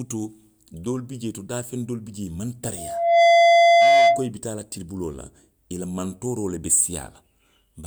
suutoo. doolu bi jee to, daafeŋ doolu bi jee, i maŋ tariyaa. niŋ wolu ko i bi taa la tilibiloo la, i la mantooroo le be siiyaa la.